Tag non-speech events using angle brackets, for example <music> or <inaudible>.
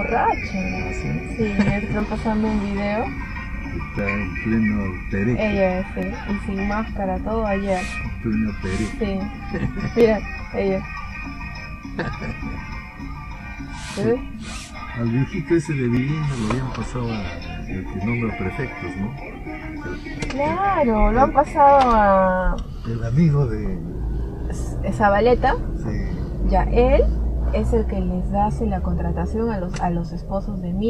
borracho. Sí, están pasando un video. Está en pleno perico. Ella, sí, y sin máscara, todo ayer. En pleno perico. Sí. Mira, ella. <laughs> ¿Eh? Al viejito ese de Vivín lo habían pasado el que nombra prefectos, ¿no? claro, lo han pasado a. El amigo de. Zabaleta. Sí. Ya, él es el que les hace la contratación a los, a los esposos de